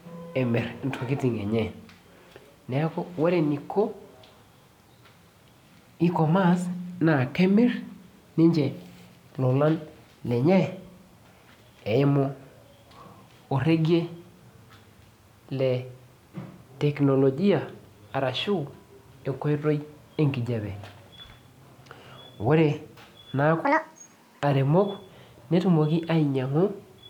emir ntokitin enye neaku ore eniko e-commerce kemir ninche ntokitin enye eimu orege le technologia ashu enkoitoi enkipande naa kulo aremok netumoki ainnyangu